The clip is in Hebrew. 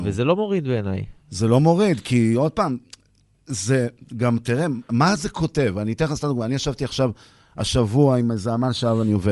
וזה לא מוריד בעיניי. זה לא מוריד, כי עוד פעם, זה גם, תראה, מה זה כותב? אני אתן לך סתם דוגמא, אני ישבתי עכשיו, השבוע, עם איזה אמן שעה ואני עובד